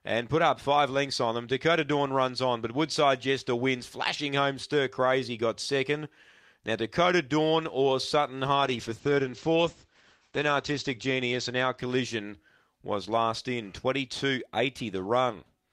and put up five lengths on them. Dakota Dawn runs on, but Woodside Jester wins. Flashing home, Stir Crazy got second. Now Dakota Dawn or Sutton Hardy for third and fourth. Then Artistic Genius and Our Collision was last in. 22.80 the run.